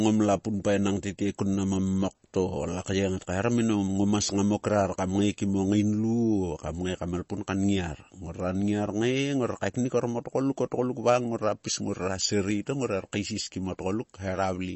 ngomla punpa enang tetekun nam o mok to la kyei ngat kaeharom, no ngom sngam o krar kam ngae kim o ngeinlu o kam ngae elpun kangiar. Ngrora ngiar ngae ngor kaekni orom otgoluk, otgoluk. Vang ngrora pis ngrora pis ngora sireito ngrer keisis kim o tgoluk hera vle.